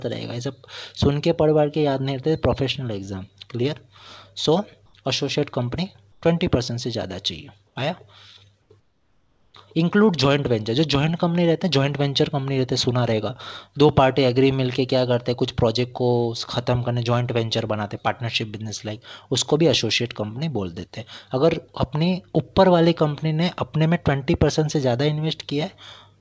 रहेगा ये सब सुन के पढ़ पढ़ के याद नहीं रहते professional exam clear so associate company twenty percent से ज़्यादा चाहिए आया इंक्लूड जॉइंट वेंचर जो जॉइंट कंपनी रहते हैं जॉइंट वेंचर कंपनी रहते हैं सुना रहेगा दो पार्टी एग्री मिलके क्या करते हैं कुछ प्रोजेक्ट को ख़त्म करने जॉइंट वेंचर बनाते हैं पार्टनरशिप बिजनेस लाइक उसको भी एसोसिएट कंपनी बोल देते हैं अगर अपनी ऊपर वाली कंपनी ने अपने में ट्वेंटी परसेंट से ज़्यादा इन्वेस्ट किया है